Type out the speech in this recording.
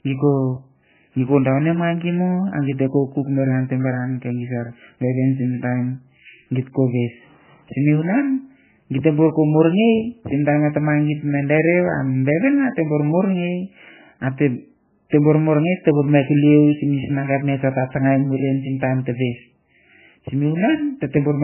gi ko daunim ngan gi mo a git te ko kuk morngan tem ber an ke gi sar vevin sim taim git ko ves, simi vunan gi te bor ko morngei, sim taim e tama gi te me dere va mi vevin ate bor mongei ate bor morngei ate bor me kuli iau sim misna kapnets o ta tsanga i muren sim taim ta ves, simi vunan tete bor